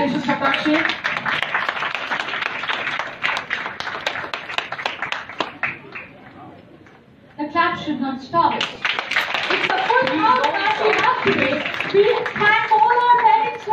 Congratulations, Shatakshi. The clap should not stop It's a full house that we have today. We thank all our parents who